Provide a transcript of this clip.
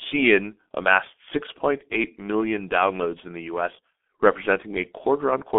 Shein amassed 6.8 million downloads in the US, representing a quarter on